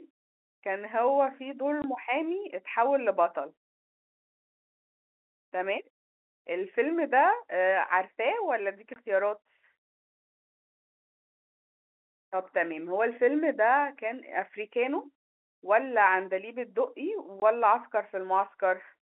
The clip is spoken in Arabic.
كان هو فيه دور محامي اتحول لبطل تمام الفيلم ده آه، عارفاه ولا اديك اختيارات طب تمام هو الفيلم ده كان افريكانو ولا عندليب الدقي ولا عسكر في المعسكر